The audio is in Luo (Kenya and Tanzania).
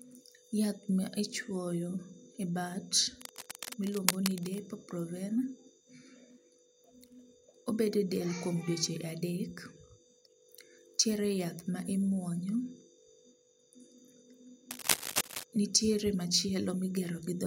,yath ma ichwoyo e bat miluongoni depo proverna, obedo e del kuom dweche adek. Ntiere yath ma imuonyo, nitiere machielo